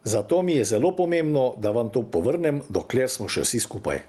Zato mi je zelo pomembno, da vam to povrnem, dokler smo še vsi skupaj.